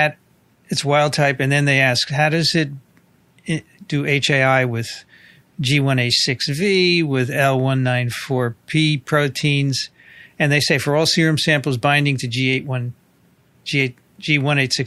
It's wild type. And then they ask, how does it do HAI with G1H6V, with L194P proteins? And they say for all serum samples binding to G81, G8, G186V